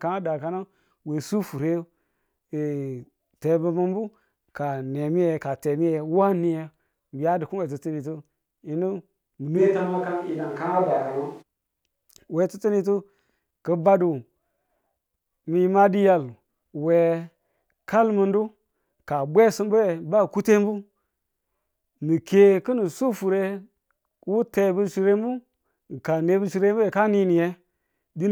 kan a dakanang we sufure we tebubumu ka nemiye kan temiye wu a niye mi̱ yadu ki̱n we ti̱ttinitu yino mi̱ nwe taman kan yinang kan a dakanang we ti̱ttinitu ki̱badu ni ma diyal we kalmin du ka bwesimu a kutengu ni ke ki̱nin sufure wu tebuchiremu ka nebuchiremuye ka ninide dine